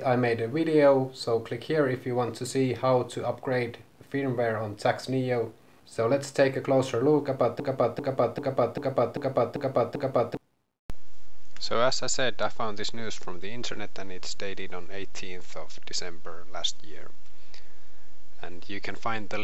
I made a video, so click here if you want to see how to upgrade firmware on Tacx Neo, so let's take a closer look about the So as I said, I found this news from the internet and it's dated on 18th of December last year. And you can find the